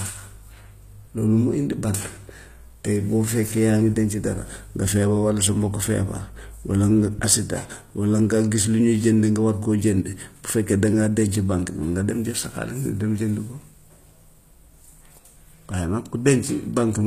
loolu moo indi banque te boo fekkee yaa ngi denc dara nga feebar walla sa mbokk feebar, walla nga accident, walla nga gis lu ñuy jënd nga war koo jënd, bu fekkee dangaa denc banque bi mun nga dem jël sa xaalis nga dem jëndi ko, waaye nag ku dencut banque